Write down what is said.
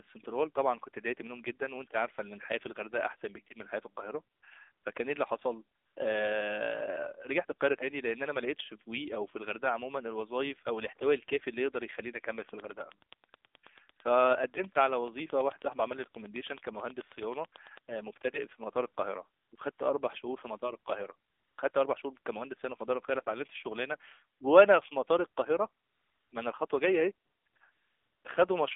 السنترول طبعا كنت ضايقت منهم جدا وانت عارفه ان الحياه في الغردقه احسن بكتير من الحياه في القاهره فكان ايه اللي حصل آه رجعت القاهره تاني لان انا ما لقيتش في وي او في الغردقه عموما الوظائف او الاحتواء الكافي اللي يقدر يخليني اكمل في الغردقه فقدمت على وظيفه واحد صاحبي عمل لي ريكومنديشن كمهندس صيانه آه مبتدئ في مطار القاهره وخدت اربع شهور في مطار القاهره خدت اربع شهور كمهندس صيانه في مطار القاهره اتعلمت الشغلانه وانا في مطار القاهره ما انا الخطوه جايه اهي خدوا مشروع